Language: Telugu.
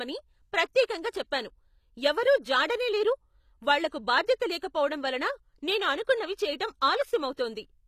ప్రత్యేకంగా చెప్పాను, ఎవరూ జాడనే లేరు. వాళ్ళకు బాధ్యత లేకపోవడం వలన నేను అనుకున్నవి చెయ్యటం ఆలస్యమవుతోంది!